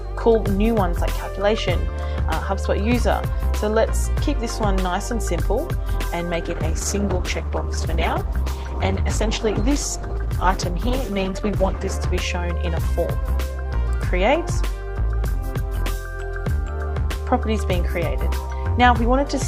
cool new ones like calculation, uh, HubSpot user. So let's keep this one nice and simple and make it a single checkbox for now. And essentially this item here means we want this to be shown in a form. Create, properties being created. Now, if we wanted to